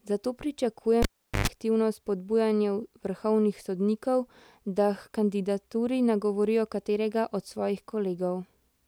Zato pričakujem proaktivno spodbujanje vrhovnih sodnikov, da h kandidaturi nagovorijo katerega od svojih kolegov.